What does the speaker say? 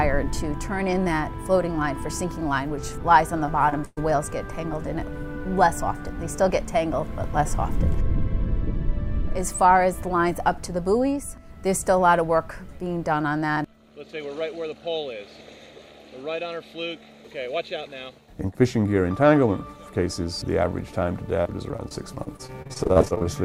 to turn in that floating line for sinking line, which lies on the bottom so whales get tangled in it less often. They still get tangled, but less often. As far as the lines up to the buoys, there's still a lot of work being done on that. Let's say we're right where the pole is. We're right on our fluke. Okay, watch out now. In fishing gear entanglement cases, the average time to death is around six months. So that's obviously